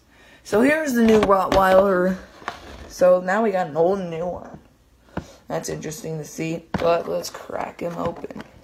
So, here's the new Rottweiler. So, now we got an old new one. That's interesting to see. But let's crack him open.